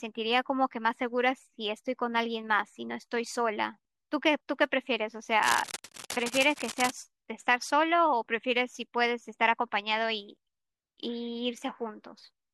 sentiría como que más segura si estoy con alguien más, si no estoy sola. ¿Tú qué, tú qué prefieres? O sea, ¿prefieres que seas de estar solo o prefieres si puedes estar acompañado y y irse juntos.